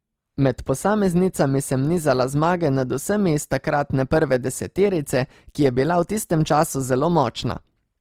Med posameznicami sem nizala zmage nad vsemi iz takratne prve deseterice, ki je bila v tistem času zelo močna.